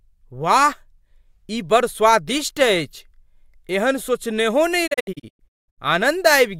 वाह! ई बड़ स्वादिष्ट अछि, एहन सोचनेहो नहि रही। आनन्द आबि